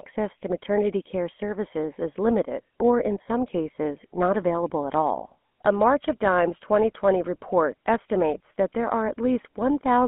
access to maternity care services is limited or in some cases not available at all. A March of Dimes 2020 report estimates that there are at least